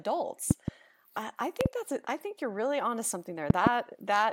adults. I, think that's I think you're really onto something there. That that